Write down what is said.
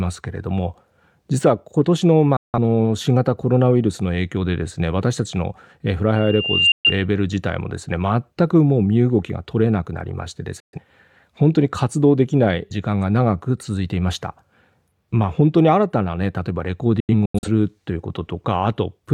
ますけれども実は今年のまの新型コロナウイルスの影響でですね私たちのフライハイレコーズレーベル自体もですね全くもう身動きが取れなくなりましてです本当に活動できない時間が長く続いていました。まあ本当に新たなね例えばレコーディングをするということとかあとプ